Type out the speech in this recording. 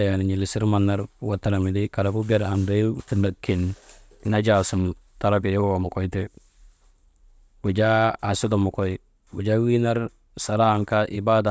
yaani n̰ilisir man ner Wattala mindi, kalagu ger andrii kulak kin najaa sun talaka yowoo mukon te, wujaa aasuta mukoy, wujaa wii ner salaam kaa ibaadan